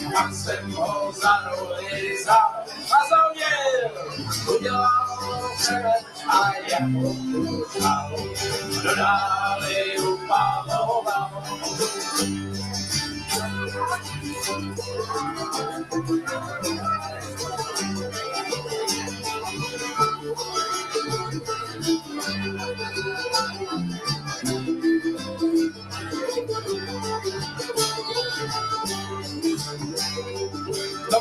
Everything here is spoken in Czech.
pak jsem ho za roli vzal a zauměl, udělal a jako tu žal, dodáli upál.